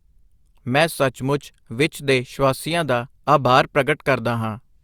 ਮੈਂ ਸੱਚਮੁੱਚ ਵਿੱਚ ਦੇ ਸ਼ਵਾਸੀਆਂ ਦਾ ਆਭਾਰ ਪ੍ਰਗਟ ਕਰਦਾ ਹਾਂ।